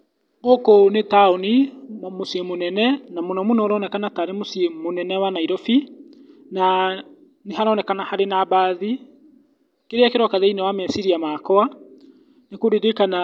Gũkũ nĩ taũni, mũciĩ mũnene, na mũno mũno ũroneka tarĩ mũciĩ mũnene wa Nairobi, na nĩ haronekana harĩ na mbathi. Kĩrĩa kĩroa thĩiniĩ wa meciria makwa nĩ kũririkanĩ